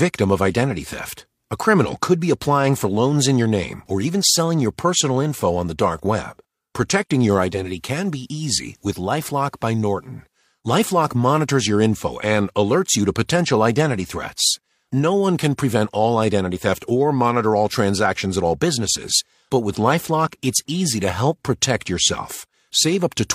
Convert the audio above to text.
victim of identity theft. A criminal could be applying for loans in your name or even selling your personal info on the dark web. Protecting your identity can be easy with Lifelock by Norton. Lifelock monitors your info and alerts you to potential identity threats. No one can prevent all identity theft or monitor all transactions at all businesses, but with Lifelock, it's easy to help protect yourself. Save up to